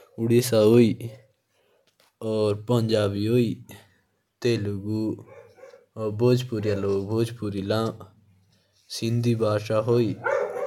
पंजाबी। Telugu. Sindhi. Bangla. मराठी।